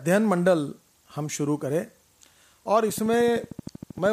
अध्ययन मंडल हम शुरू करें और इसमें मैं